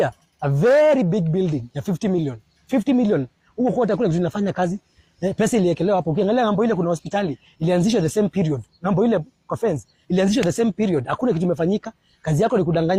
a very big building ya 50 million. 50 million. Huko kote kuna kitu inafanya kazi. Eh, pesa iliwekelewa hapo. Ukiangalia ng'ambo ile kuna hospitali ilianzishwa the same period. Ng'ambo ile kwa fence ilianzishwa the same period, hakuna kitu imefanyika. Kazi yako ni kudanganyana